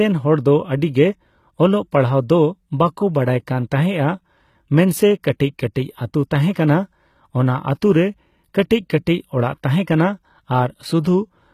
ᱦᱚᱲᱫᱚ ᱟᱹᱰᱤᱜᱮ ᱚᱞᱚᱜ ᱯᱟᱲᱦᱟᱜ ᱫᱚ ᱵᱟᱠᱚ ᱵᱟᱰᱟᱭ ᱠᱟᱱᱛᱟᱦᱮᱸᱜ ᱟ ᱢᱮᱱᱥᱮ ᱠᱟᱹᱴᱤᱡ ᱠᱟᱹᱴᱤᱡ ᱟᱛᱩ ᱛᱟᱦᱮᱸ ᱠᱟᱱᱟ ᱾ ᱚᱱᱟ ᱟᱛᱩᱨᱮ ᱠᱟᱹᱴᱤᱡ ᱠᱟᱹᱴᱤᱡ ᱚᱲᱟᱜ ᱛᱟᱦᱮᱸ ᱠᱟᱱᱟ ᱟᱨ ᱥᱩᱫᱷᱩ